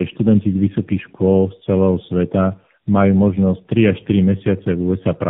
študenti z vysokých škôl z celého sveta majú možnosť 3 až 4 mesiace v USA